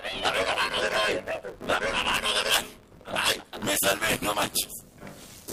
una mano, Debray! ¡Dame una mano, Debray! ¡Ay! ¡Me salvé! ¡No manches!